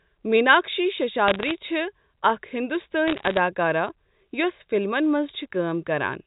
میناکشی سشہادری چھِ اَکھ ہِندوستٲنؠ اَداکارہ یۄس فِلمَن مَنٛز چھِ کٲم کَران۔